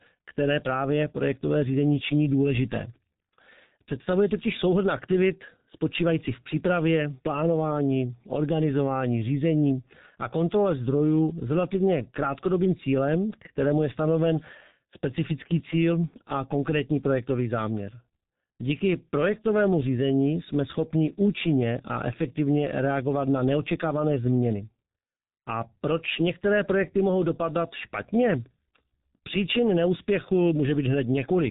které právě projektové řízení činí důležité. Představuje totiž souhrn aktivit spočívajících v přípravě, plánování, organizování, řízení a kontrole zdrojů s relativně krátkodobým cílem, kterému je stanoven specifický cíl a konkrétní projektový záměr. Díky projektovému řízení jsme schopni účinně a efektivně reagovat na neočekávané změny. A proč některé projekty mohou dopadat špatně? Příčin neúspěchu může být hned několik.